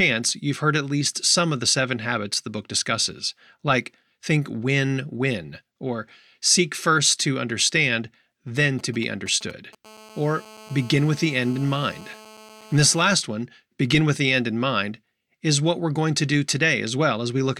chance you've heard at least some of the seven habits the book discusses, like think win win, or seek first to understand, then to be understood, or begin with the end in mind. And this last one, begin with the end in mind, is what we're going to do today as well as we look